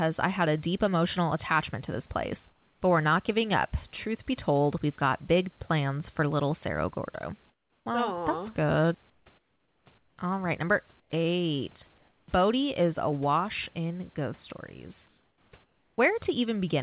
because I had a deep emotional attachment to this place, but we're not giving up. Truth be told, we've got big plans for Little Cerro Gordo. Well, Aww. that's good. All right, number eight. Bodie is awash in ghost stories. Where to even begin